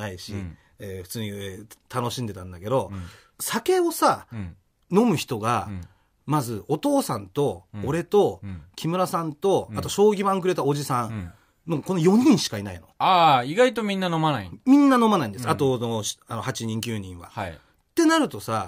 ないし、うん、えー、普通に楽しんでたんだけど、酒をさ、飲む人が、うんまずお父さんと俺と木村さんと、あと将棋盤くれたおじさんのこの4人しかいないのああ意外とみんな飲まないみんな飲まないんです、あとのあの8人9人は、はい、ってなるとさ、